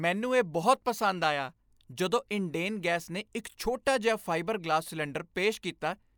ਮੈਨੂੰ ਇਹ ਬਹੁਤ ਪਸੰਦ ਆਇਆ ਜਦੋਂ ਇੰਡੇਨ ਗੈਸ ਨੇ ਇੱਕ ਛੋਟਾ ਫਾਈਬਰ ਗਲਾਸ ਸਿਲੰਡਰ ਪੇਸ਼ ਕੀਤਾ